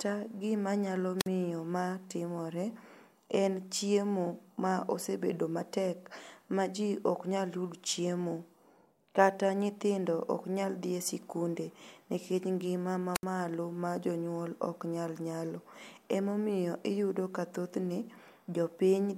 gimanyalo miyo maa timore en chiemo ma osebedo matek maji oknyal yud chiemo, kata nyithindo oknyal dhie sikunde nekech ngim ma malo ma jonyuol oknyal nyalo emomiyo iyudo ka thothne jopiny